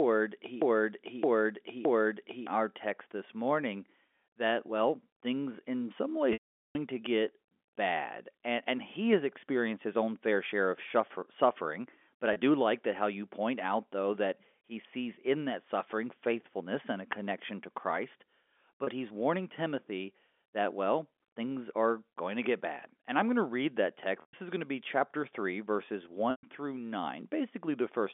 forward, our text this morning, that, well, things in some ways going to get bad. And, and he has experienced his own fair share of suffer, suffering. But I do like that how you point out, though, that he sees in that suffering faithfulness and a connection to Christ. But he's warning Timothy that, well, things are going to get bad. And I'm going to read that text. This is going to be chapter 3, verses 1 through 9, basically the first